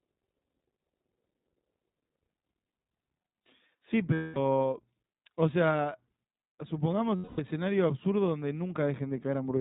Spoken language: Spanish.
Sí, pero, o sea, supongamos escenario absurdo donde nunca dejen de caer